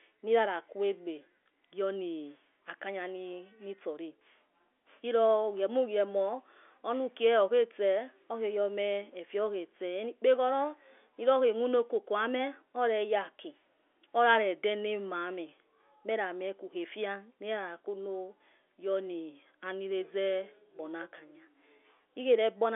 niyaga kua egbe ya. akanyq nitso lo. ilo ugiemo. ugiemo. unu uki okhotse. okhagomo efo okhe tse eno ekpeholor nilokhe mono koko yamo. oreya aki oyari denamayame. meyamieku. kho efia niya yakuno yono enilaze gbona. aknya, nikhe regbona,